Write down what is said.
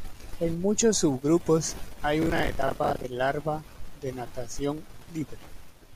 En muchos subgrupos hay una etapa de larva de natación libre.